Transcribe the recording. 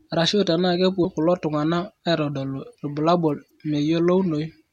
arashuu tenaa kepuonu kulo tung'anak aitodolu irbulabol meyiolounoyu.